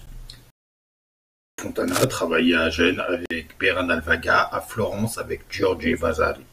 Fontana travailla à Gênes avec Perin del Vaga, à Florence avec Giorgio Vasari.